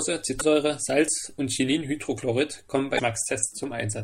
Zitronensäure, Salz und Chininhydrochlorid kommen bei Geschmackstests zum Einsatz.